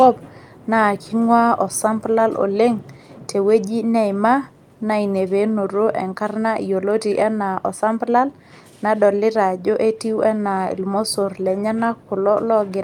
na king'ua osambulal oleng',tewoji neima, na ina penoto enkarna yioloti enaa osambulal, nadolita ajo etiu enaa irmosor lenyanak kulo logira